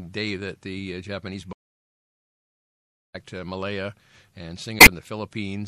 day that the uh, Japanese bombed attacked uh, Malaya and Singapore and the Philippines,